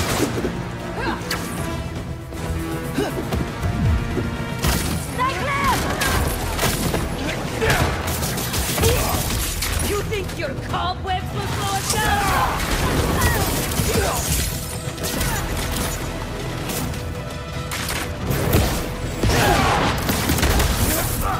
You think your cobwebs will slow us down?